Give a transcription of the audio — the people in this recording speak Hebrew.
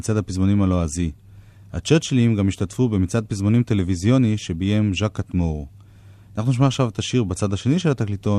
הפזמונים הלועזי. הצ'רצ'ילים גם השתתפו במצעד פזמונים טלוויזיוני שביים ז'אק אטמור. אנחנו נשמע עכשיו את השיר בצד השני של התקליטון,